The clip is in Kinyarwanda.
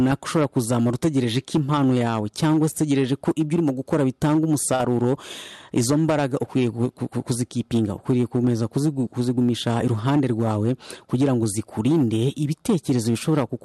runaka ushobora kuzamura utegereje ko impano yawe cyangwa se utegereje ko ibyo urimo gukora bitanga umusaruro izo mbaraga ukwiye kuzikipinga ukwiye kumeza kuzigumisha iruhande rwawe kugira ngo zikurinde ibitekerezo bishobora